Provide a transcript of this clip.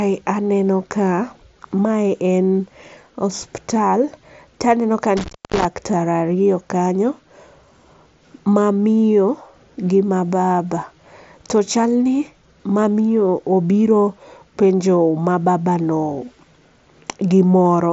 e aneno ka ma en osiptal to aneno ka laktar ariyo kanyo gi ma baba .To chal ni ma miyo ni obiro penjo ma babano gi moro